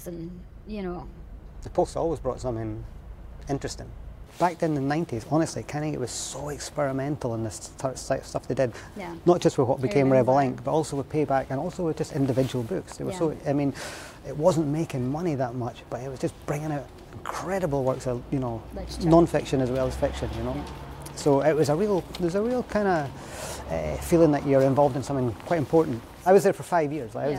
and you know. The post always brought something interesting. Back then in the 90s, honestly, Canongate was so experimental in the st st stuff they did. Yeah. Not just with what became Rebel Inc., but also with Payback and also with just individual books. They were yeah. so, I mean, it wasn't making money that much, but it was just bringing out incredible works of, you know, non-fiction as well as fiction, you know. Yeah. So it was a real, there's a real kind of uh, eh, feeling that you're involved in something quite important. I was there for five years. Like, yeah. I was